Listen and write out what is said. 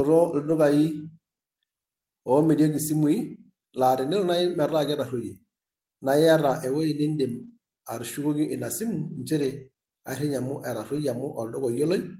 ildukaai oomirieki isimuui laa tenelo naai metaa ketarruoyie naa iyata ewuei niindim atushukuny'ie ina simu, nchere ashuk amu etarruoeyie amu olduka oyioloi